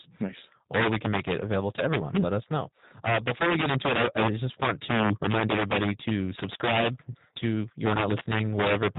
Nice. Or we can make it available to everyone. Yeah. Let us know. Uh, before we get into it, I, I, just want to remind everybody to subscribe to You're Not Listening wherever